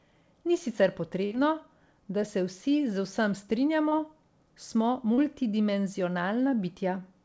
Ni sicer potrebno, da se vsi z vsem strinjamo, smo multidimenzionalna bitja.